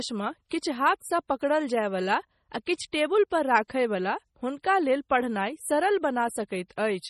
चश्मा, किछु हाथसँ पकड़ल जाय वला आ किछु टेबुल पर रखय बला, हुनका लेल पढ़नाय सरल बना सकैत अछि।